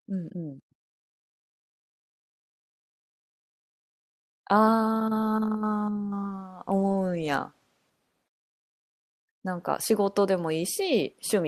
うんうん。ああ、思うんや。なんか仕事でもいいし、趣味